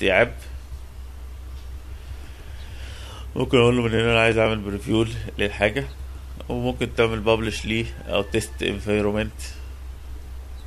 الاستيعاب ممكن اقول له من هنا انا عايز اعمل بريفيول للحاجه وممكن تعمل بابلش ليه او تيست انفيرومنت